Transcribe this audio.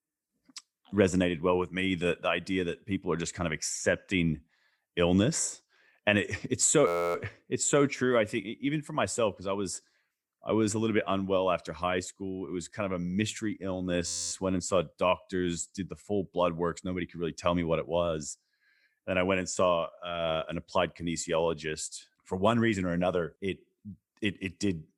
resonated well with me the, the idea that people are just kind of accepting illness and it, it's so it's so true i think even for myself because i was i was a little bit unwell after high school it was kind of a mystery illness went and saw doctors did the full blood works nobody could really tell me what it was then i went and saw uh, an applied kinesiologist for one reason or another it it it did